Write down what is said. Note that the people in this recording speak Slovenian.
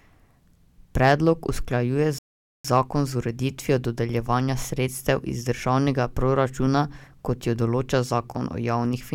Predlog usklajuje zakon z ureditvijo dodeljevanja sredstev iz državnega proračuna, kot jo določa zakon o javnih